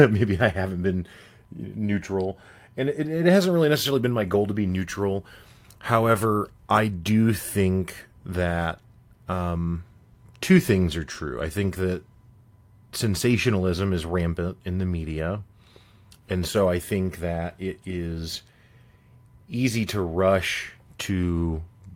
maybe I haven't been neutral, and it, it hasn't really necessarily been my goal to be neutral. However, I do think that um, two things are true. I think that sensationalism is rampant in the media. And so I think that it is easy to rush to